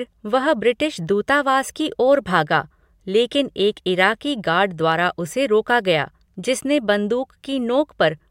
वह ब्रिटिश दूतावास की ओर भागा, लेकिन एक इराकी गार्ड द्वारा उसे रोका गया, जिसने बंदूक की नोक पर